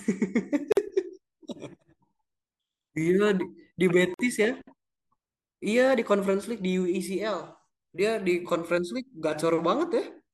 Gila di, di Betis ya. Iya di Conference League di U E C L. Dia di Conference League gacor banget ya.